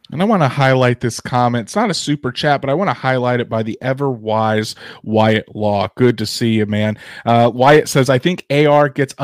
And I want to highlight this comment. It's not a super chat, but I want to highlight it by the ever wise Wyatt Law. Good to see you, man. Uh, Wyatt says, I think AR gets